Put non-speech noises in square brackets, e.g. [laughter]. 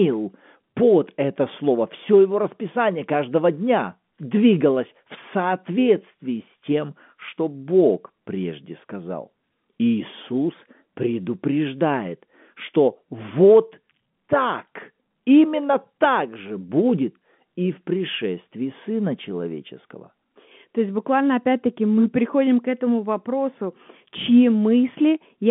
под это Слово, все его расписание каждого дня двигалось в соответствии с тем, что Бог прежде сказал. Иисус предупреждает, что вот так, именно так же будет и в пришествии Сына Человеческого – то есть буквально опять-таки мы [laughs] приходим к этому вопросу, чьи мысли я